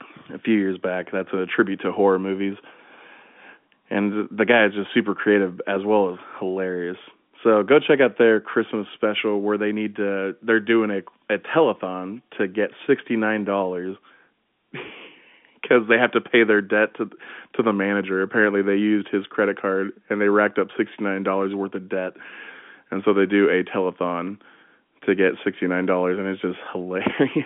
a few years back. That's a tribute to horror movies. And the guy is just super creative as well as hilarious. So go check out their Christmas special where they need to, they're doing a, a telethon to get $69 because they have to pay their debt to, to the manager. Apparently, they used his credit card and they racked up $69 worth of debt. And so they do a telethon to get $69, and it's just hilarious.